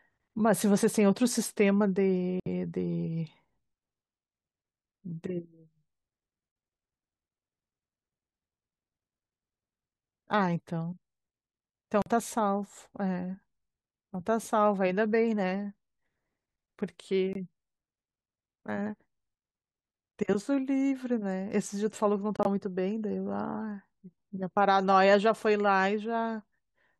Mas se vocês têm outro sistema de, de, de- Ah, então. Então tá salvo. É, então tá salvo, ainda bem, né? Porque, é, Deus o livre, né? Esse dia tu falou que não tava muito bem, daí eu, ah, minha paranoia já foi lá e já,